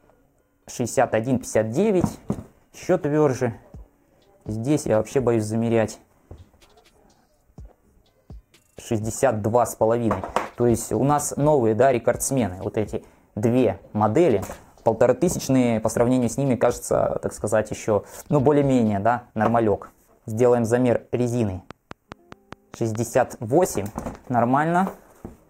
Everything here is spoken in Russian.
61, 59, еще тверже. Здесь я вообще боюсь замерять. 62 с половиной. То есть у нас новые, да, рекордсмены. Вот эти две модели, полторатысячные, по сравнению с ними, кажется, так сказать, еще, ну, более-менее, да, нормалек. Сделаем замер резины. 68, нормально.